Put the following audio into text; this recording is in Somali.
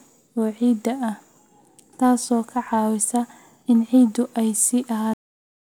oo ciidda ah, taasoo ka caawisa in ciiddu ay sii ahaato